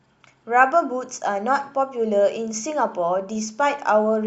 rubber boots are not popular in Singapore despite our